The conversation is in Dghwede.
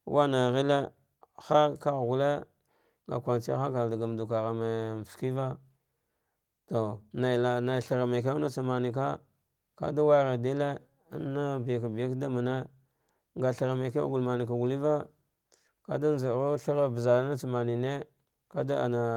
wanarghile, harkagh gute nga kuncin hankali da gamdu vanghan fekeva to naila'a nai thrana ma ke natsa maneka kada warardile, na vikavika damane, nathra maikew na maneka guleva, kade njaru thara bazana manene kada ana